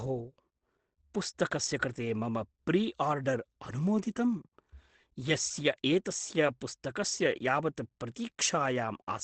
पुस्तकस्य कृते मम प्रि आर्डर् अनुमोदितम्। यस्य एतस्य पुस्तकस्य यावत् प्रतीक्षायाम्